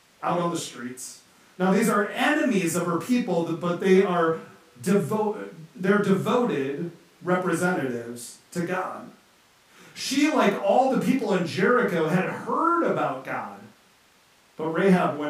out on the streets. Now, these are enemies of her people, but they are devo- they're devoted representatives to God. She, like all the people in Jericho, had heard about God. But Rahab went